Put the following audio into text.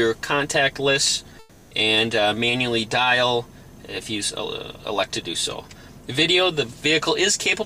your contact list and uh, manually dial if you uh, elect to do so. Video, the vehicle is capable